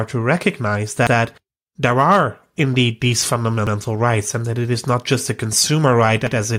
to recognize that there are indeed these fundamental rights and that it is not just a consumer right as it